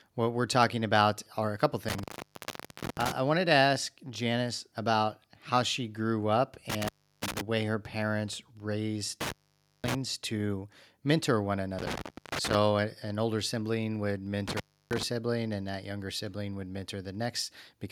what we're talking about are a couple things. I wanted to ask Janice about how she grew up way her parents raised siblings to mentor one another. So an older sibling would mentor sibling, and that younger sibling would mentor the next